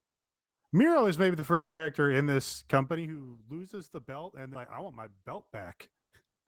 Miro is maybe the first character in this company who loses the belt and like, I want my belt back